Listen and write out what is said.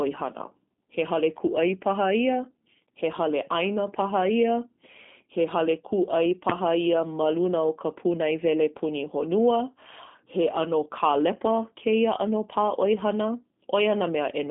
ʻoihana. He hale kūʻai paha ia? He hale ʻaina paha ia? He hale kūʻai paha ia ma luna o ka pūnaewele puni honua? He ʻano kālepa kēia ʻano pā ʻoihana? ʻO ia nā mea e